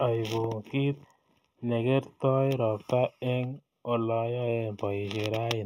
aibu kiit negertoi ropta eng olayoen boishet raini